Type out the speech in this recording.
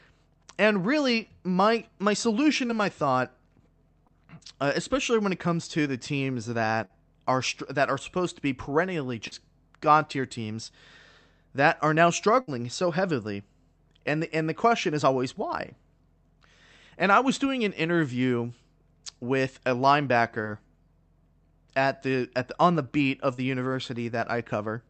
And really, my my solution and my thought, uh, especially when it comes to the teams that are that are supposed to be perennially just god tier teams, that are now struggling so heavily, and the, and the question is always why. And I was doing an interview with a linebacker at the at the, on the beat of the university that I cover,